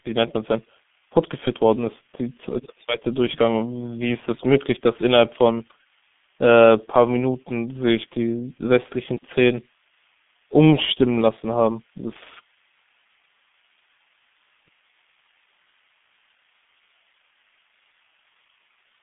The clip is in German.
wie nennt man es denn, fortgeführt worden ist, die, zwe- der zweite Durchgang. Wie ist es möglich, dass innerhalb von äh, paar Minuten sich die restlichen zehn umstimmen lassen haben? Das,